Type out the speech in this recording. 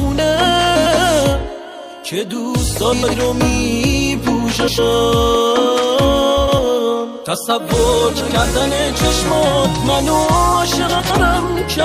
که دوست داری رو میپوشم تصور کردن چشمات منو عاشقم